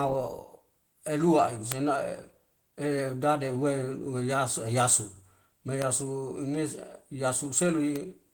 mau alua esunai udade iwe uwe yasu, ma yasu inesa yasu uselu'i